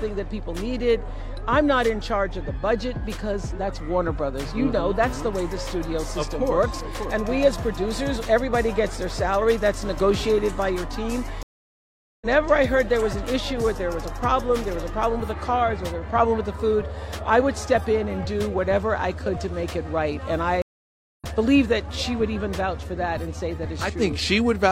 that people needed, I'm not in charge of the budget because that's Warner Brothers. You know, mm-hmm. that's the way the studio system course, works. And we as producers, everybody gets their salary. That's negotiated by your team. whenever I heard there was an issue or there was a problem, there was a problem with the cars or there was a problem with the food, I would step in and do whatever I could to make it right. And I believe that she would even vouch for that and say that it's I think she would vouch